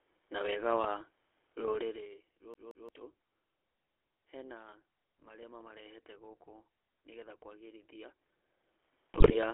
na wega wa rũrĩrĩ rũrũ rwitũ, hena marĩa mamarehete gũkũ nĩgetha kũagĩrithia ũrĩa